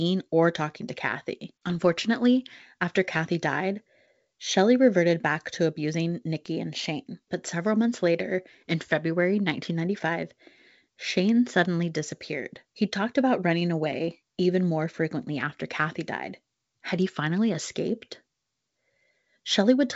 or talking to Kathy. Unfortunately, after Kathy died, Shelley reverted back to abusing Nikki and Shane, but several months later, in February 1995, Shane suddenly disappeared. He talked about running away even more frequently after Kathy died. Had he finally escaped? Shelley would